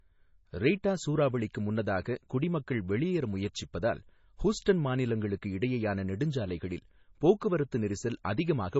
Rita சூறாவளிக்கு முன்னதாக குடிமக்கள் வெளியேற முயற்சிப்பதால், ஹூஸ்டன் மாநிலங்களுக்கு இடையேயான நெடுஞ்சாலைகளில் போக்குவரத்து நெரிசல் அதிகமாக